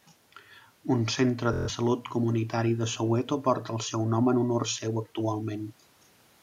Un centre de salut comunitari de Soweto porta el seu nom en honor seu, actualment.